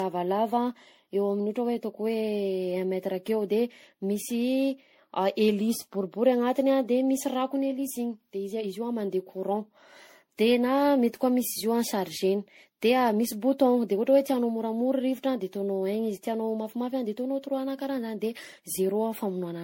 lavalava eo amin'ny ohatra hoe ataoko hoe un mètre akeo, de misy a- helisy boribory agnatiny a de misy rakony helisy igny; de izy a- izy io a mandeha courant; de na mety koa misy izy io a chargena, de misy bouton-gno de ohatra hoe tianao moramora rivotra de ataonao un-gn'izy, tianao mafimafy a de ataonao trois na karahan'zany de zéro a famonoàna